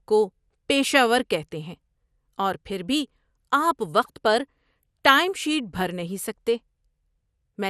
کو پیشہ ور کہتے ہیں اور پھر بھی آپ وقت پر ٹائم شیٹ بھر نہیں سکتے۔